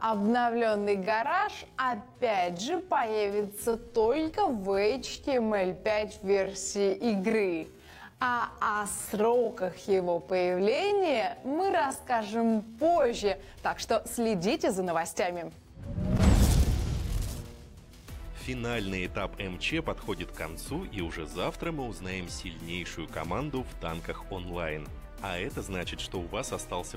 обновленный гараж опять же появится только в HTML5 версии игры, а о сроках его появления мы расскажем позже, так что следите за новостями. Финальный этап МЧ подходит к концу, и уже завтра мы узнаем сильнейшую команду в танках онлайн. А это значит, что у вас остался